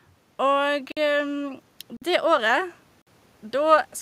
Og det året, da